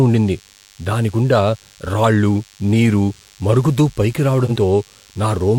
ఉండింది, దాని గుండా రాళ్ళు, నీరు మరుగుతూ పైకి రావడంతో నా